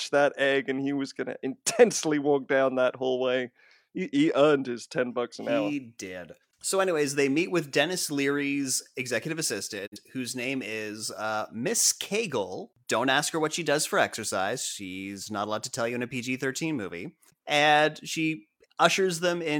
that egg and he was gonna intensely walk down that hallway he, he earned his 10 bucks an he hour he did so anyways they meet with denis leary's executive assistant whose name is uh, miss kegel don't ask her what she does for exercise she's not allowed to tell you in a pg-13 movie and she ushers them